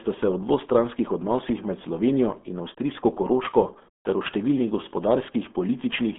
sta se o dvostranskih odnosih med Slovenijo in avstrijsko Koroško ter o številnih gospodarskih, političnih